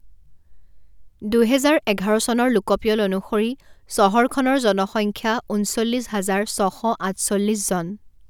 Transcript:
দুহেজাৰ এঘাৰ চনৰ লোকপিয়ল অনুসৰি চহৰখনৰ জনসংখ্যা ঊনচল্লিছ হাজাৰ ছশ আঠচল্লিছজন।